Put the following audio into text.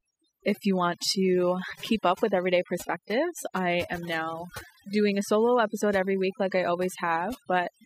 If you want to keep up with everyday perspectives, I am now doing a solo episode every week, like I always have, but